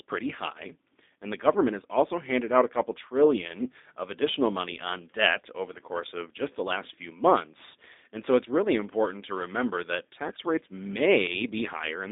pretty high, and the government has also handed out a couple trillion of additional money on debt over the course of just the last few months. And so it's really important to remember that tax rates may be higher in